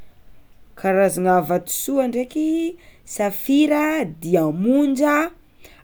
Karazagna vatosoa ndraiky: safira, diamondra,